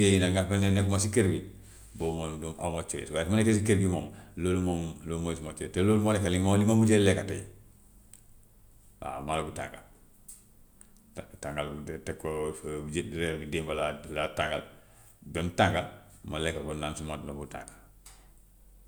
liggéeyi nag nga xam ne nekkuma si kër gi, boobu man boobu awuma choice, waaye bu ma nekkee si kër gi moom loolu moom, loolu mooy suma te loolu moo nekk li ma li ma mujjee lekk tey, waaw maalo bu tànga tà- tàngal ko te teg ko ji reer bi démb laa laa tàngal ba mu tànga ma lekk ko naan suma ndox bu tàng.